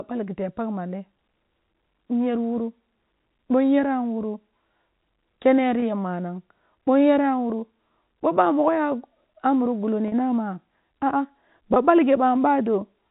balgiti yap akh malen nyer wuru, bo nyera wun wuru kere ri ya manang bro nyeran wun wuru, bo ba nmogho ya a muri gull oni na ma aa ba balge ban baoho